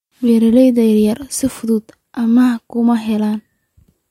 Beeralayda yar yar si fudud amaah kuma helaan.